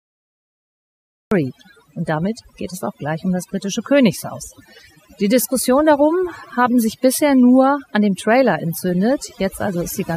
Harry. Und damit geht es auch gleich um das britische Königshaus. Die Diskussion darum haben sich bisher nur an dem Trailer entzündet. Jetzt also ist die